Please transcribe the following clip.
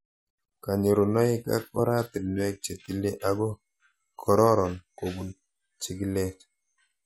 Kanyorunoik ak oratinwek che tile ako kororon kopun chikilet